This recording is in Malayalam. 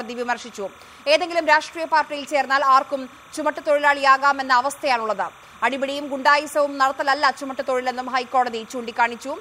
കോടതി വിമർശിച്ചു ഏതെങ്കിലും രാഷ്ട്രീയ പാർട്ടിയിൽ ചേർന്നാൽ ആർക്കും തൊഴിലാളിയാകാമെന്ന അവസ്ഥയാണുള്ളത് അടിപിടിയും ഗുണ്ടായിസവും നടത്തലല്ല തൊഴിലെന്നും ഹൈക്കോടതി ചൂണ്ടിക്കാണിച്ചു